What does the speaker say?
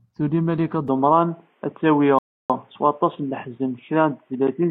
tuli Malika Dumran ad d-tawi s waṭas n leḥzen kra n tezlatin